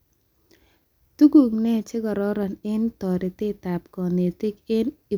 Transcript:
Tuguk nee chekaroron eng toretetab konetik eng